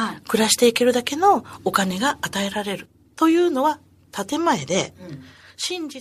暮らしていけるだけのお金が与えられる。というのは、建前で、真